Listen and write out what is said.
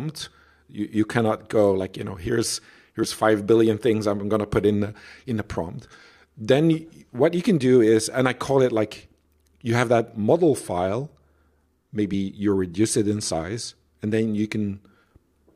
you, you cannot go like, you know, here's here's five billion things I'm going to put in the, in the prompt. Then what you can do is, and I call it like you have that model file, maybe you reduce it in size, and then you can